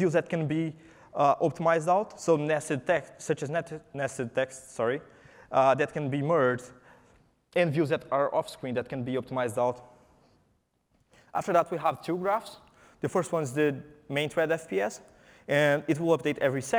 views that can be uh, optimized out, so nested text, such as nested text, sorry, uh, that can be merged and views that are off screen that can be optimized out. After that, we have two graphs. The first one is the main thread FPS, and it will update every